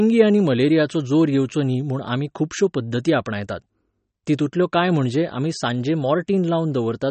Dengue आनी मलेरियाचो जोर येवचो न्ही म्हूण आमी खुबश्यो पद्दती आपणायतात. तितूंतल्यो कांय म्हणजे आमी सांजें मोर्टिन लावन दवरतात